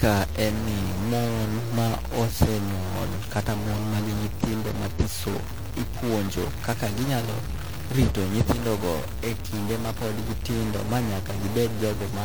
ka en ni mon ma osenyuol kata mon ma nigi nyithindo mathiso ipuonjo kaka ginyalo rito nyithindogo e kinde ma pod gitindo. Ma nyaka gibed jogo ma